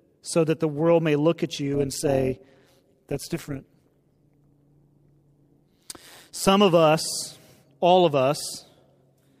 so that the world may look at you and say, that's different. Some of us, all of us,